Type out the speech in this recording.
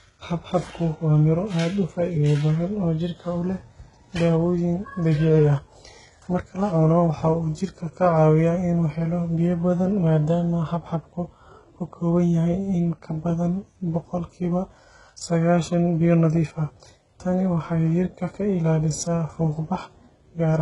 Xabxabku waa miro aad u faa’iido badan oo jirka u leh daawooyin dabiici ah. Marka la cuno, waxa uu jirka ka caawiyaa in uu helo biyo badan maadaama xabxabku ka kooban yahay in ka badan boqolkiiba sagaashan biyo nadiif ah. Tani waxay jirka ka ilaalisaa fuuq-bax, gaar